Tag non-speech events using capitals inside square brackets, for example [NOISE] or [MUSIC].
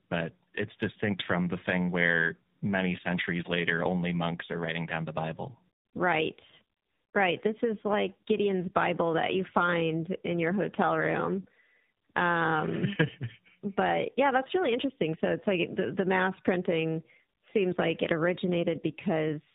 but it's distinct from the thing where many centuries later only monks are writing down the Bible. Right. Right. This is like Gideon's Bible that you find in your hotel room. Um, [LAUGHS] but yeah, that's really interesting. So it's like the, the mass printing seems like it originated because,